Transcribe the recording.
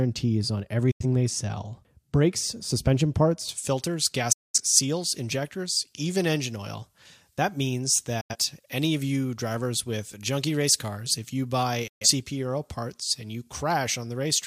guarantees on everything they sell brakes, suspension parts, filters, gaskets, seals, injectors, even engine oil. That means that any of you drivers with junky race cars, if you buy FCP Euro parts and you crash on the